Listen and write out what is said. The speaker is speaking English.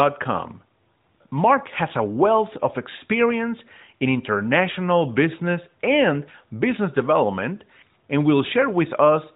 Mark has a wealth of experience in international business and business development and will share with us